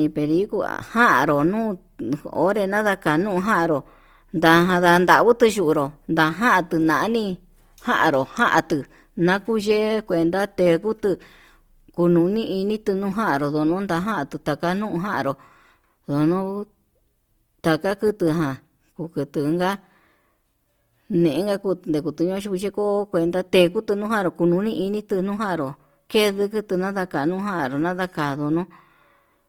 perikua ján ndonuu onre kanuu ndana janrú nada nau tuu yunruu ndajan nani, janruu jantuu nakuyee kuenta tukutu kununi ini tuu nujanrú kununta jantuta nganuu njanru ngonon taka kutuján ndukunda, nenkaku ndikutuñu xhekuu kuenta te'e ngutu nuján nuni ini tuu nunjaró kendukutu nakanu janro nana janro